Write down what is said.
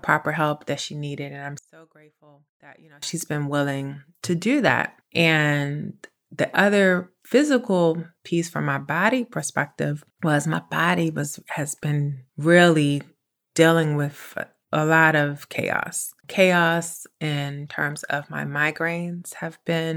proper help that she needed. And I'm so grateful that, you know, she's been willing to do that. And the other physical piece from my body perspective was my body was has been really dealing with a lot of chaos. Chaos in terms of my migraines have been